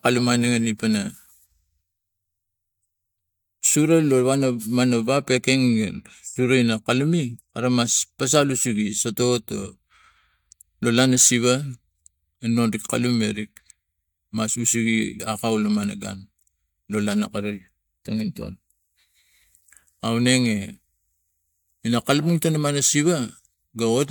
kaluman generi panana sure lo vana mana wa peking inge sure ina kalume kara mas pasal usege sotot lo lana siva anongi kalume rimas usege akau la mana gun loloana kari tangintol. Aunenge ina kalapang tana mane siva ga